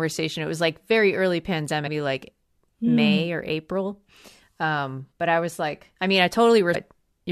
conversation. It was like very early pandemic, maybe like mm. May or April. Um, but I was like, I mean, I totally what